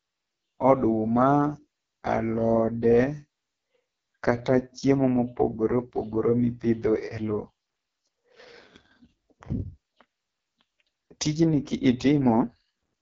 oduma, alode, kata chiemo ma opogore opogore mi ipidho e loo. Tijni ki itimo